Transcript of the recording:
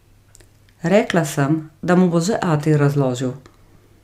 Rekla sem, da mu bo že ati razložil.